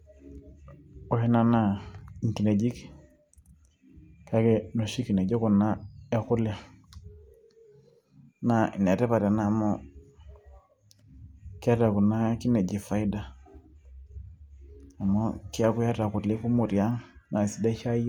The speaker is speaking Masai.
Ore ena naa inkinejik kake inoshi kineji kuna ekule. Naa inetipat ena amu keeta kuna kineji faida amu keeku iyata kule kumok tiang', naa sidai shaai